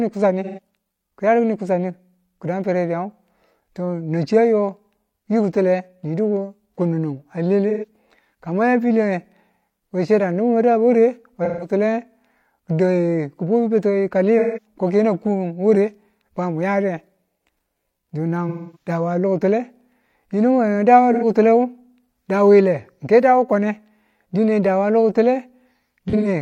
kusani kwadu niyadu ki̱san nge ki̱dan ferediyan nang shiyo yikịtule niyi diko kun ninu alele ka mwa ya file we sheda nibu kiyoda ware we lokitule ki̱da ki̱bu beti kali kokenan kun ware kwan muyade di̱dan nau daa lo ki̱tule yinu we dang wa ki̱tule da wile ng ke dawu kone dine dawa lo ki̱tule dine